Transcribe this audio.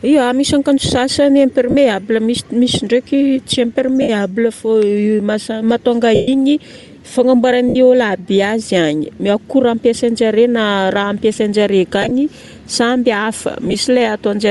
Ya. Misy ankanjo sasany imperméable. Misy, misy ndraiky tsy imperméable. Fô ny mahasami- mahatonga igny fagnamboaragn'ny ologna aby azy ihany. Ny akora ampiasain-jare na raha ampiasain-jare akagny samby hafa. Misy lay ataon-jare